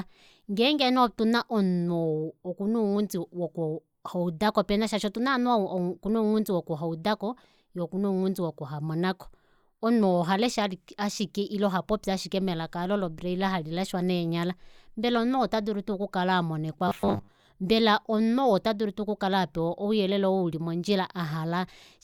ngenge nee otuna omunhu ou okuna ounghundi woku haudako shaashi otuna ovanhu ovo vena ounghundi woku haudako yee okuna ounghundi woku hamonako omunhu ohalesha ashike ile ohapopi ashiek melaka aalo lo braille halileshwa neenyala mbela omunhu oo otadulu tuu okukala amona ekwafo mbela omunhu ou ota dulu tuu okukala apewa ouyelele oo uli mondjila ahala